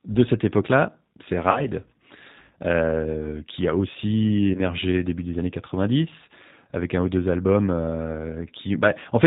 de cette époque-là, c'est Ride. Euh, qui a aussi émergé début des années 90 avec un ou deux albums euh, qui... Bah, en fait,